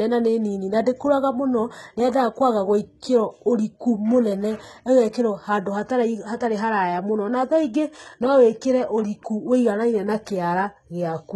na nĩ nini, na ndĩkũraga mũno, yendaga kũaga gũĩkĩrwo ũriku mũnene, ĩgeekĩrwo handũ hatarĩ haraya mũno, na tha ingĩ, no wĩkĩre ũriku wũiganaine na kĩara gĩaku.